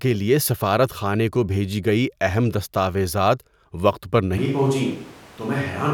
کے لیے سفارت خانے کو بھیجی گئی اہم دستاویزات وقت پر نہیں پہنچیں تو میں حیران